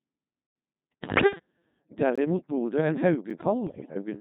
Derimot bor det en haugekall i haugen.